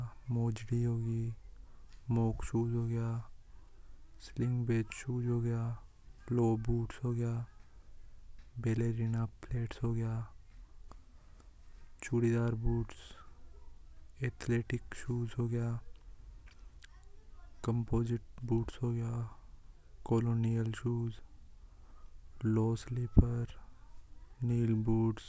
मोजड़ी होगी मौके शूज हो गया स्लिंग बूट्स हो गया चूड़ीदार बूट्स। एथलेटिक शूज हो गया। कंपोजिट बूट्स हो गया कॉलोनियल शू जलो स्लीपर